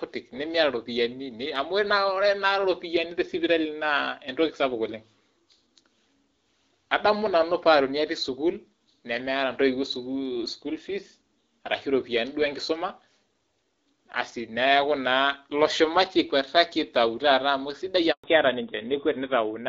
kutik , nemiata ropiyiani amu tenakata ropiyiani te sipitali naa entoki sapuk oleng. Adamu nanu paaruni atii sukuul, nemeeta ntoiwuo school fees arashu iropiyiani duo enkisuma, asi neeku naa ilo shumati enkwetiki taata amu sidai keeta , nekwet